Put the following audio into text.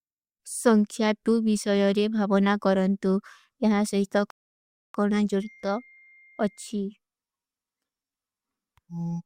ସଂଖ୍ଯାତୂ ଵିଶଯାରେ ଭାଵନା କରନ୍ତୁ ଯହାଁ ସହିତ କରନା ଜୋଡିତ ଅଚ୍ଛୀ।